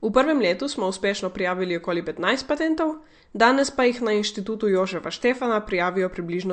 V prvem letu smo uspešno prijavili okoli petnajst patentov, danes pa jih na Inštitutu Jožefa Stefana prijavijo približno